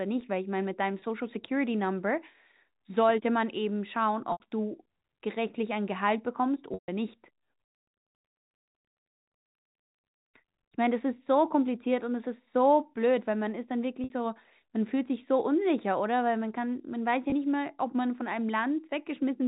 nicht, weil ich meine, mit deinem Social Security Number sollte man eben schauen, ob du gerechtlich ein Gehalt bekommst oder nicht. Ich meine, das ist so kompliziert und es ist so blöd, weil man ist dann wirklich so, man fühlt sich so unsicher, oder? Weil man kann, man weiß ja nicht mal, ob man von einem Land weggeschmissen